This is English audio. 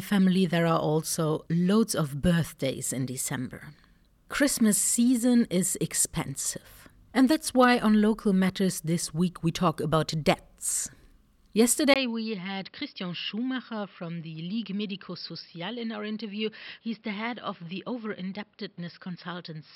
family, there are also loads of birthdays in December. Christmas season is expensive. And that's why on Local Matters this week we talk about debts. Yesterday, we had Christian Schumacher from the Ligue Medico Sociale in our interview. He's the head of the Over Indebtedness Consultant